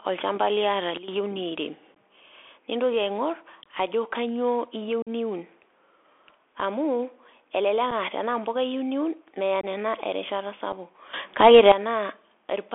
olchamba liata liyieu niirem, nintoki aing`or ajo kainyoo iyieu niun. Amu elelek aa tenaa mpuka iyieu niun meya nena erishata sapuk, kake tenaa